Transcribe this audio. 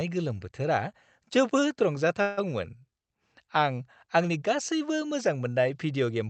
गोलोम बोथोरा जोबोद रंजाथावमोन। आं आंनि गासैबो मोजां मोननाय भिदिय'